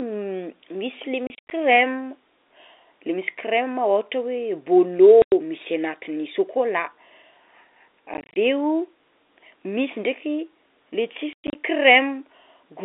misy le misy crema le misy creme ôhatra hoe bolo misy agnatiny sokolà aveo misy ndraiky le tsisy crema,